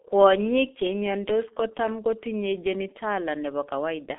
Kwonyik chemiondos kotam kotinye genitala nebo kawaida